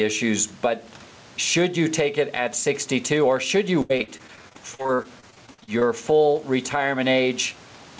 issues. But should you take it at 62 or should you wait for your full retirement age